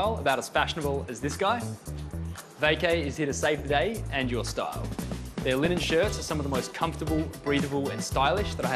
about as fashionable as this guy? Vacay is here to save the day and your style. Their linen shirts are some of the most comfortable, breathable and stylish that I